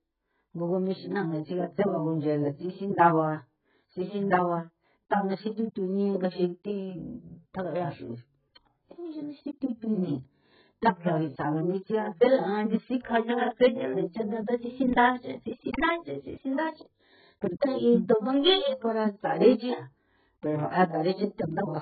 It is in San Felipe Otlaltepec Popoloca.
gu g ixi na'na tsji'a tse ba unche ngai thi tsji ntha ba sisintha ba tha na ixi thu thuni ngaxi thi tja gaya xru'i tjejo thuini tha kjia gitsa'a la mitsia tsela nchixi kja nye xra chreyela icha ntha ntha sisi nthache tsi si nthache sisi nthache pero ta'i ndo bangiji para sare' chia pero rua' tarexi thi ntha